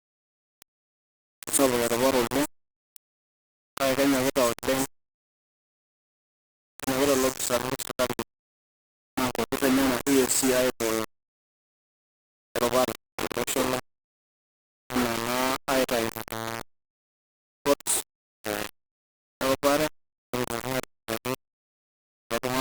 kesapuk eropare oleng' kake kenyokita oleng' kenyokita ilopisani lesirkali naa inkopirr enyanak' eac aibooyo eropare tolosho lang' enaa ena aitau nenaa poots eropare peetumokini aatusujaki lelo